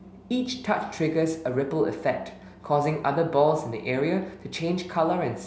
each touch triggers a ripple effect causing other balls in the area to change colour and